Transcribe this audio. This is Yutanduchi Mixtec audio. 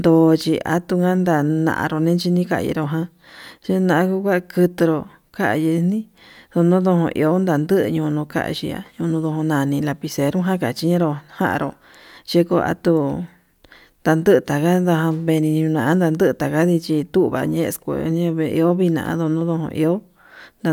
ndon chi atua ndanaro nichi ni kainró jan chinakui na kutu, kayeni ndono ndo iho ndandeni onokaya yundu no'o nani picero jan dachero janru yekuu atuu ndandu taka ndenii niunda natuu taka ndichi nitu nachexkue ñañe vee vinado nudo